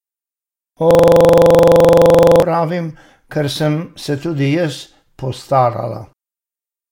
O, pravim, ker sem se tudi jaz postarala!